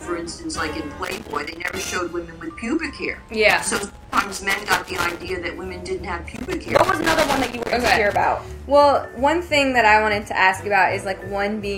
for instance, like in Playboy, they never showed women with pubic hair. Yeah. So sometimes men got the idea that women didn't have pubic hair. What was another one that you were insecure okay. about? Well, one thing that I wanted to ask about is like one being